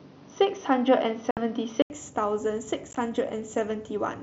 six hundred and seventy six thousand six hundred and seventy one